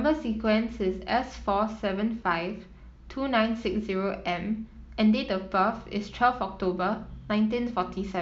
sequence is S four seven five two nine six zero M and date of birth is twelfth October nineteen forty